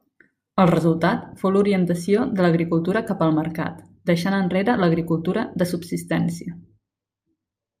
El resultat fou l'orientació de l'agricultura cap al mercat, deixant enrere l’agricultura de subsistència.